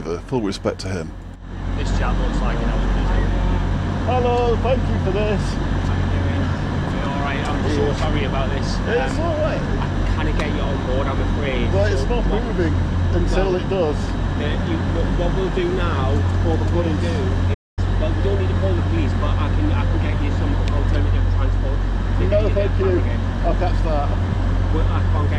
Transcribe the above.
Full respect to him. This chap looks like an knows Hello, thank you for this. How you doing? Alright, I'm so sorry about this. It's um, alright kind of get you on board, I'm afraid. Well, it's not moving until well, it does. The, uh, you, what we'll do now, what the are going to do well, we don't need to call the police, but I can I can get you some alternative transport. No, thank you. I'll catch that. Well, I can't get